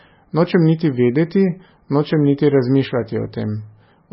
Nočem niti vedeti, nočem niti razmišljati o tem.